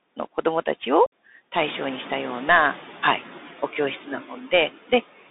の子供たちを対象にしたような、はい、お教室なもんで、で、